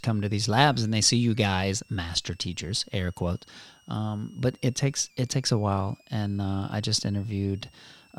come to these labs and they see you guys master teachers air quotes um, but it takes it takes a while and uh, i just interviewed